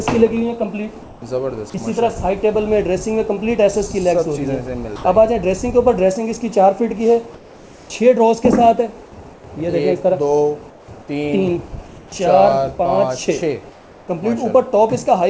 की लगी हुई है कंप्लीट जबरदस्त इसी तरह साइड टेबल में ड्रेसिंग में कंप्लीट एसएस की लेग अब आ जाए ड्रेसिंग के ऊपर ड्रेसिंग इसकी चार फीट की है छह ड्रॉज के साथ है ये देखें इस तरह दो तीन चार पाँच छ कंप्लीट ऊपर टॉप इसका हाई